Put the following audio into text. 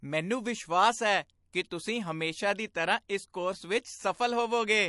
ਮੈਨੂੰ ਵਿਸ਼ਵਾਸ ਹੈ ਕਿ ਤੁਸੀਂ ਹਮੇਸ਼ਾ ਦੀ ਤਰ੍ਹਾਂ ਇਸ ਕੋਰਸ ਵਿੱਚ ਸਫ਼ਲ ਹੋਵੋਗੇ।